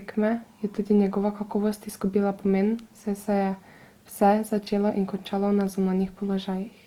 tekme je tudi njegova kakovost izgubila pomen, saj se je vse začelo in končalo na zunanjih položajih.